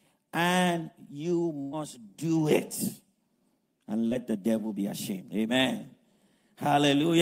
And you must do it. And let the devil be ashamed. Amen. Hallelujah.